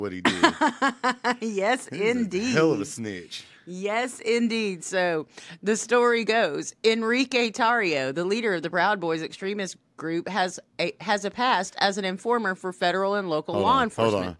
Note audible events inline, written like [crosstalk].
what he did. [laughs] yes, he indeed. hell of a snitch. Yes, indeed. So the story goes Enrique Tarrio, the leader of the Proud Boys extremist group, has a, has a past as an informer for federal and local hold law on, enforcement. Hold on.